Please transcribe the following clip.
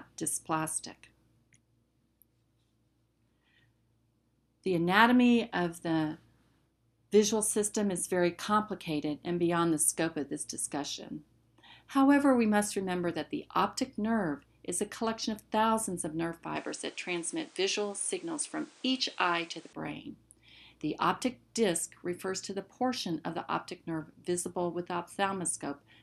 dysplastic. The anatomy of the visual system is very complicated and beyond the scope of this discussion. However, we must remember that the optic nerve is a collection of thousands of nerve fibers that transmit visual signals from each eye to the brain. The optic disc refers to the portion of the optic nerve visible with the ophthalmoscope